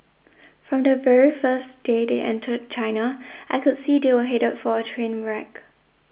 from the very first day they entered China I could see they were headed for a train wreck